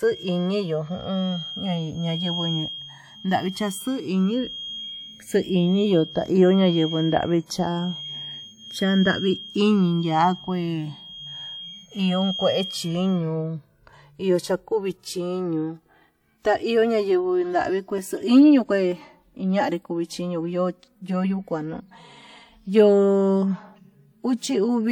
iyeun o'on, ñai ñayenguo manri chaxui yii yuyia yaio xandegui ya'a yavii cha'a chandavi iñi ya'a kué ihon kue chiño, iho chakuvi chi ño'o taio ñayeguo manri kuxu iño'o kue ñanri kuu nachino ihó yuyu kua nuu yo'o uchi uvii.